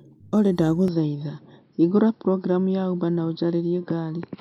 Olly ndagũthaitha hingũra programu ya uber na ũjaririe ngari